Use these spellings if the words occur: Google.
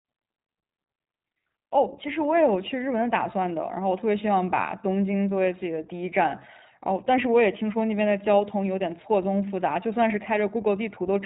哦，其实我也有去日本的打算的，然后我特别希望把东京作为自己的第一站，然后但是我也听说那边的交通有点错综复杂，就算是开着 Google 地图都